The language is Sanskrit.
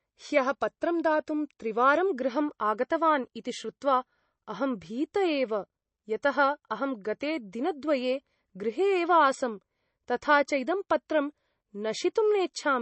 ह्यः पत्रं दातुं त्रिवारं गृहम् आगतवान् इति श्रुत्वा अहं भीत एव, यतः अहं गते दिनद्वये गृहे एव आसम्, तथा च इदं पत्रं नशितुं नेच्छामि।